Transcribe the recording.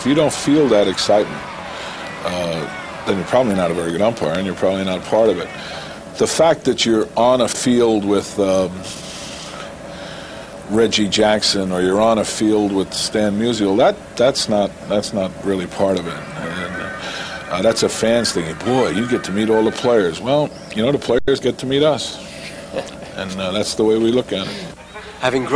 if you don't feel that excitement, uh, then you're probably not a very good umpire and you're probably not part of it. The fact that you're on a field with um, Reggie Jackson or you're on a field with Stan Musial, that, that's, not, that's not really part of it. Uh, that's a fan's thing. boy, you get to meet all the players. Well, you know, the players get to meet us. And uh, that's the way we look at it. Having